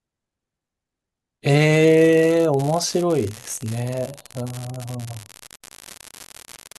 ええ、面白いですね。うん。